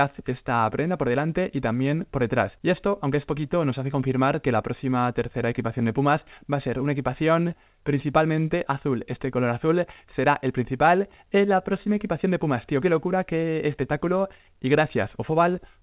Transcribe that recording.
esta prenda por delante y también por detrás. Y esto, aunque es poquito, nos hace confirmar que la próxima tercera equipación de Pumas va a ser una equipación principalmente azul. Este color azul será el principal en la próxima equipación de Pumas, tío. Qué locura, qué espectáculo. Y gracias, Ofobal,